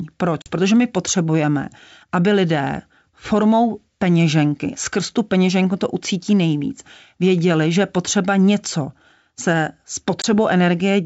Proč? Protože my potřebujeme, aby lidé formou peněženky. Skrz tu peněženku to ucítí nejvíc. Věděli, že potřeba něco se potřebou energie